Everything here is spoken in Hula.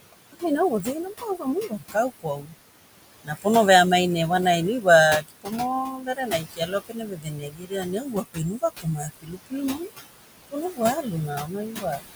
aonai ne au wa eveaina mapa ugamagi oi wa rakau kwaua? Na pono veamai ne wanai ne oi wa kipomo verenagi kialua pene veveniagiria ne au wape nugaku mae pilupilu mona. Kwalana au wa aaluna aonai wa